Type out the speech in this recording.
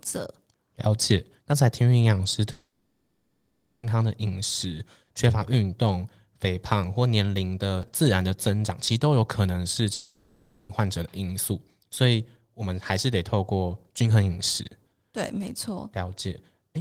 则。了解。刚才听营养师特康的饮食、缺乏运动、肥胖或年龄的自然的增长，其实都有可能是成患者的因素。所以，我们还是得透过均衡饮食。对，没错。了解。哎，